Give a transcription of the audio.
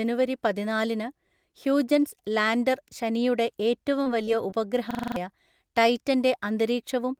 ജനുവരി പതിനാലിന്, Huygens lander ശനിയുടെ ഏറ്റവും വലിയ ഉപഗ്രഹമായ ടൈറ്റന്‍റെ അന്തരീക്ഷവും